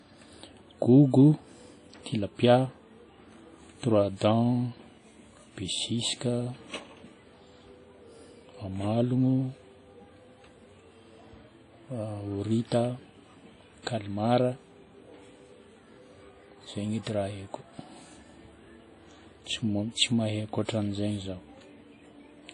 Gogo, tilapia, trois dent, besisika, amalogno, horita, calmar. Zegny edy raha haiko. Tsy mo- tsy mahay akoatran'izegny zaho.